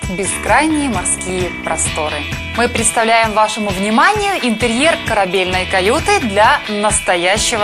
бескрайние морские просторы. Мы представляем вашему вниманию интерьер корабельной каюты для настоящего